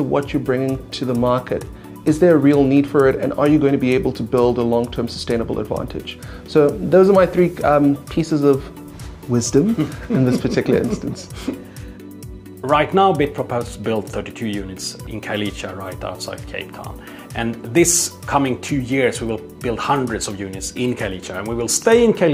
of what you're bringing to the market, is there a real need for it and are you going to be able to build a long-term sustainable advantage? So those are my three um, pieces of wisdom in this particular instance. Right now, Bitprop has built 32 units in Khayelitsha, right outside Cape Town. And this coming two years, we will build hundreds of units in Khayelitsha and we will stay in